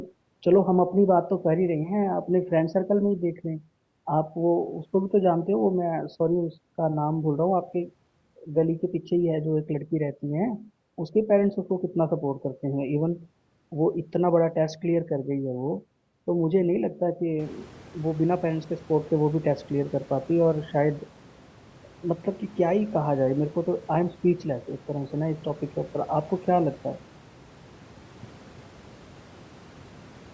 चलो हम अपनी बात तो कर ही रहे हैं अपने फ्रेंड सर्कल में ही देख लें आप वो उसको भी तो जानते हो वो मैं सॉरी उसका नाम भूल रहा हूँ आपके गली के पीछे ही है जो एक लड़की रहती है उसके पेरेंट्स उसको कितना सपोर्ट करते हैं इवन वो इतना बड़ा टेस्ट क्लियर कर गई है वो तो मुझे नहीं लगता कि वो बिना पेरेंट्स के सपोर्ट के वो भी टेस्ट क्लियर कर पाती और शायद मतलब कि क्या ही कहा जाए मेरे को तो आई एम स्पीचलेस एक तरह से ना इस टॉपिक के ऊपर आपको क्या लगता है